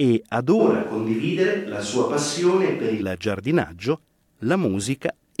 e adora condividere la sua passione per il giardinaggio, la musica